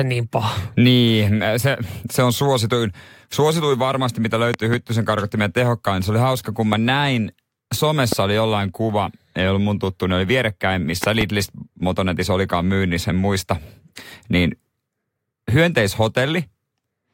niin paha? Niin, se, se on suosituin. Suosituin varmasti, mitä löytyy Hyttysen karkottimien tehokkain. Se oli hauska, kun mä näin, somessa oli jollain kuva, ei ollut mun tuttu, ne oli vierekkäin, missä Lidlist Motonetissa olikaan myynnissä, en muista. Niin hyönteishotelli,